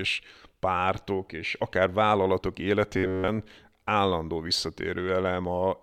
és pártok és akár vállalatok életében állandó visszatérő elem a